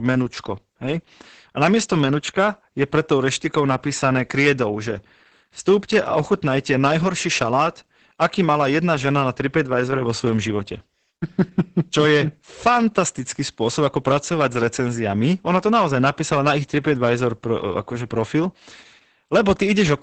menučko. Hej? A namiesto menučka je pred tou reštikou napísané kriedou, že vstúpte a ochutnajte najhorší šalát, aký mala jedna žena na TripAdvisore vo svojom živote. Čo je fantastický spôsob, ako pracovať s recenziami. Ona to naozaj napísala na ich TripAdvisor pro, akože profil lebo ty ideš